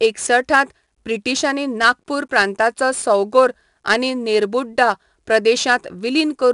एकसठ त ब्रिटीशांनी नागपूर प्रांताचो सौगोर आनी नेर्बुड्डा प्रदेशांत विलीन